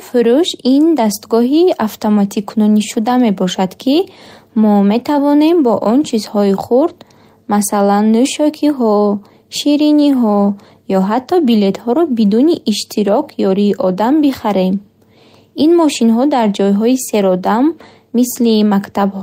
фурӯш ин дастгоҳи автоматикунонидашуда мебошад, ки мо метавонем бо он чизҳои хурд, масалан, нӯшокиҳо, шириниҳо ё ҳатто билетҳоро бидуни иштирок ёрии одам бихарем. Ин мошинҳо дар ҷойҳои серодам, мисли мактабҳо,